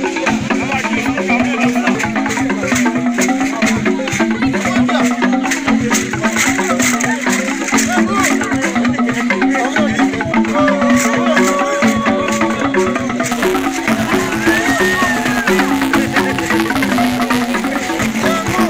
Thank you.